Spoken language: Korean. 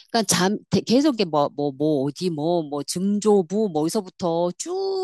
그러니까 잠, 대- 계속 이게 뭐, 뭐, 뭐, 어디 뭐, 뭐, 증조부, 뭐, 어디서부터 쭉